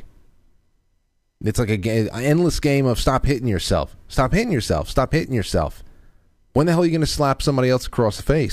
It's like a game, an endless game of stop hitting yourself, stop hitting yourself, stop hitting yourself. When the hell are you going to slap somebody else across the face?